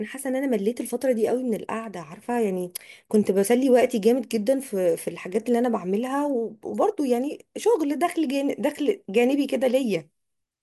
حاسه ان انا مليت الفتره دي قوي من القعده عارفه يعني كنت بسلي وقتي جامد جدا في في الحاجات اللي انا بعملها و- وبرضه يعني شغل دخل جان دخل جانبي كده ليا